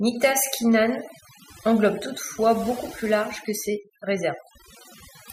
Nitaskinan engloble toutefois beaucoup plus large que ces réserves.